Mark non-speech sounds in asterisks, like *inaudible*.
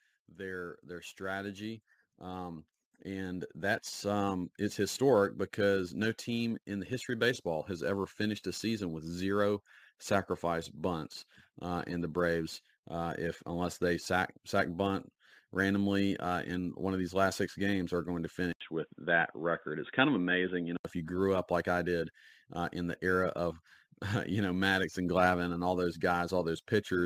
their their strategy. Um, and that's um, it's historic because no team in the history of baseball has ever finished a season with zero sacrifice bunts uh, in the Braves, uh, if unless they sack sack bunt randomly uh, in one of these last six games, are going to finish with that record. It's kind of amazing, you know, if you grew up like I did uh, in the era of *laughs* you know Maddux and Glavine and all those guys, all those pitchers.